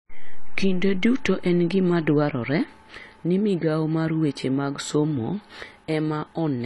Kinde duto en gima dwarore ni migao mar weche mag somo ema one